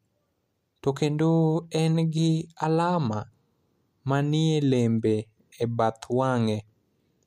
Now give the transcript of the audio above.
To kendo en gi alama manie lembe, e bath wang'e.